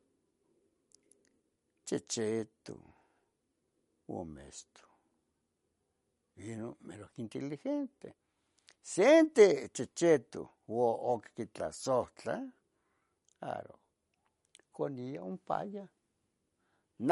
chichituh u meston, inun meru. inteligente. Sente chichitoc u ocquitlasohtla aru, coni ompayah, Nah